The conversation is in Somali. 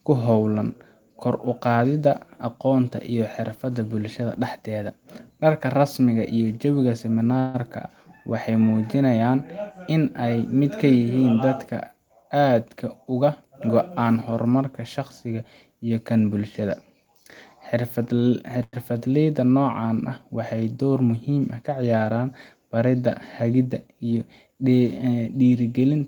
ku hawlan kor u qaadida aqoonta iyo xirfadaha bulshada dhexdeeda. Dharka rasmi ah iyo jawiga seminar ka waxay muujinayaan in ay ka mid yihiin dadka aadka uga go’an horumarka shaqsi iyo kan bulshada. Xirfadleyda noocan ah waxay door muhiim ah ka ciyaaraan baridda, hagidda, iyo dhiirrigelinta